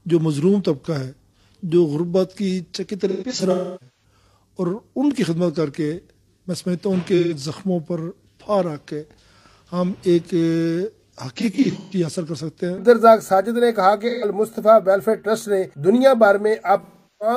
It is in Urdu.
جو مظلوم طبقہ ہے جو غربت کی چکی طرح پس رہا ہے اور ان کی خدمت کر کے میں سمجھتا ہوں ان کے زخموں پر پھا رکھ کے ہم ایک حقیقی خوشی حاصل کر سکتے ہیں درزاق ساجد نے کہا کہ المصطفیٰ ویلفیئر ٹرسٹ نے دنیا بھر میں اپنی تمام